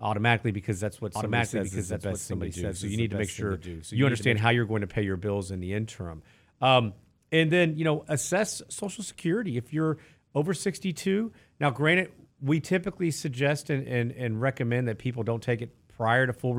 automatically because that's what somebody says is the best thing to do. So you need to make sure you understand how you're going to pay your bills in the interim. Um, and then, you know, assess Social Security. If you're over 62, now granted, we typically suggest and, and, and recommend that people don't take it prior to full